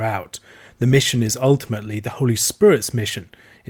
throughout. The mission is ultimately the Holy Spirit's mission.